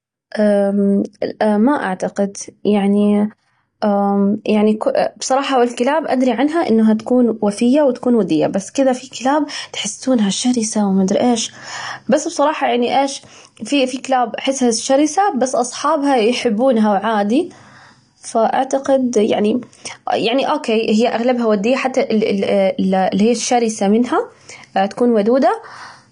لا ما أعتقد يعني يعني ك بصراحة الكلاب أدري عنها إنها تكون وفية وتكون ودية، بس كده في كلاب تحسونها شرسة وما أدري إيش، بس بصراحة يعني إيش في في كلاب أحسها شرسة بس أصحابها يحبونها عادي، فأعتقد يعني يعني أوكي، هي أغلبها ودية حتى اللي اللي اللي اللي هي الشرسة منها تكون ودودة،